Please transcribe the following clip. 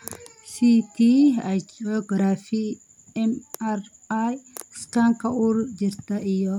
CT angiography, MRI, scanka uur jirta iyo